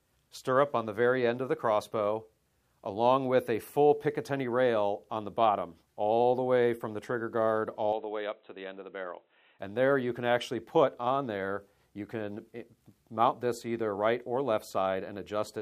stirrup on the very end of the crossbow, along with a full Picatinny rail on the bottom, all the way from the trigger guard all the way up to the end of the barrel. And there you can actually put on there you can eh, mount this either right or left side and adjust